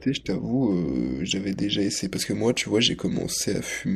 je t'avoue, euh, j'avais déjà essayé, parce que moi tu vois, j'ai commencé à fumer